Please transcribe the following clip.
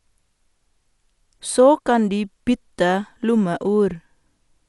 Så kan de bytte lommeur.